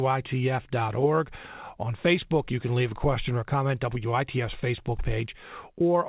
witf.org on Facebook, you can leave a question or comment, WITF's Facebook page, or